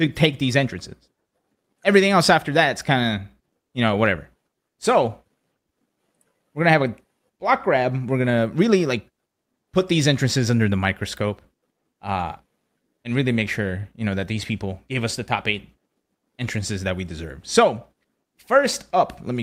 to take these entrances. Everything else after that's kind of, you know, whatever. So we're gonna have a block grab. We're gonna really like put these entrances under the microscope, uh, and really make sure you know that these people gave us the top eight entrances that we deserve. So first up, let me